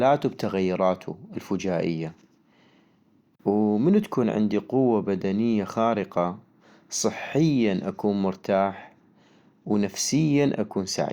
بتغيراتو الفجائية ، ومن تكون عندي قوة بدنية خارقة صحيا اكون مرتاح ونفسيا اكون